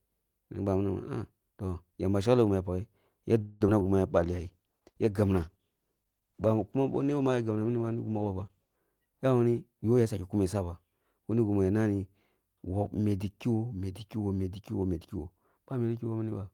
Na bamini ma toh, yamba shekleh gimi ya paghe ya dabna gimi ah ya balli ah ya gabna. Bani kuma nebo ma yira gabna minì ni gi mogho ba, dama yoh ya saki kum gimi mogho ba, kimi ni gima nani meti kigho muti kigho meti kigho meti kigho, ba metoh kigho